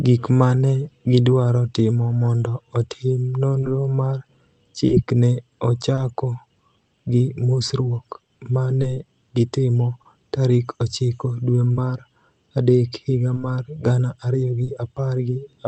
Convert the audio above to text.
Gik ma ne gidwaro timo mondo otim nonro mar chik ne ochako gi mosruok ma ne gitimo tarik ochiko dwe mar adek higa mar gana ariyo gi apar gi